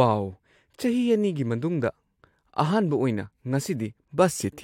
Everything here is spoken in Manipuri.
ꯋꯥꯎ, ꯆꯍꯤ ꯲ꯒꯤ ꯃꯅꯨꯡꯗ ꯑꯍꯥꯟꯕ ꯑꯣꯏꯅ ꯉꯁꯤꯗꯤ ꯕꯁꯁꯤ